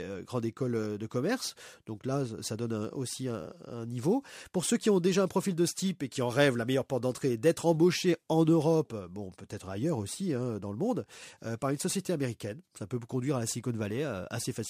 euh, grande école euh, de commerce. Donc là, ça donne aussi un, niveau. Pour ceux qui ont déjà un profil de ce type et qui en rêvent, la meilleure porte d'entrée est d'être embauché en Europe, bon, peut-être ailleurs aussi, hein, dans le monde, par une société américaine. Ça peut conduire à la Silicon Valley assez facilement,